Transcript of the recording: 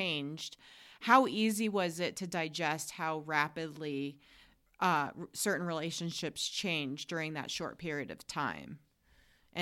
changed? How easy was it to digest how rapidly uh, certain relationships changed during that short period of time and